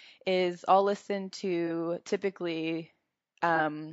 is I'll listen to typically um,